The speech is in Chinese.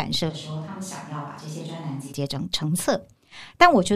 版社说他们想要把这些专栏集结成成册，但我觉